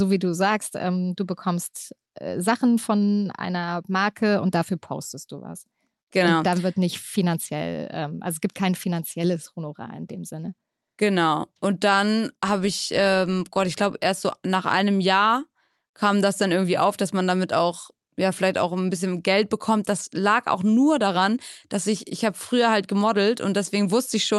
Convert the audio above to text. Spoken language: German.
wie du sagst, ähm, du bekommst äh, Sachen von einer Marke und dafür postest du was. Genau. Und dann wird nicht finanziell, ähm, also es gibt kein finanzielles Honorar in dem Sinne. Genau. Und dann habe ich, ähm, Gott, ich glaube, erst so nach einem Jahr kam das dann irgendwie auf, dass man damit auch ja vielleicht auch ein bisschen Geld bekommt. Das lag auch nur daran, dass ich ich habe früher halt gemodelt und deswegen wusste ich schon,